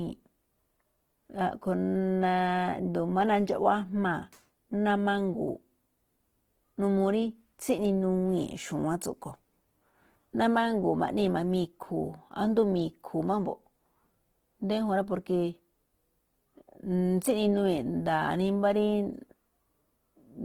A̱ꞌkhue̱n máꞌ nandxaꞌjmaa̱ namangu̱u̱ꞌ, n uu rí tsíꞌne nuwii̱n xu̱wán tsúꞌkhuen, namangu̱u̱ꞌ ma̱ꞌnii̱ mi̱khu̱u̱, asndo mi̱khu̱u̱ máꞌ mbo̱ꞌ, dejuun rá porke, tsíꞌne nuwii̱n nda̱a̱ nimbá rí